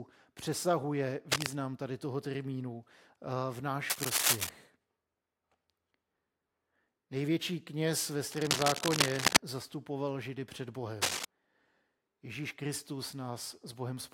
přesahuje význam tady toho termínu eh, v náš prospěch. Největší kněz ve starém zákoně zastupoval Židy před Bohem. Ježíš Kristus nás s Bohem